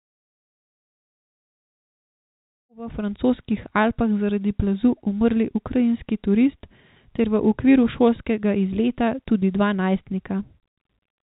Že minuli teden so prav tako v francoskih Alpah zaradi plazu umrli ukrajinski turist ter v okviru šolskega izleta tudi dva najstnika.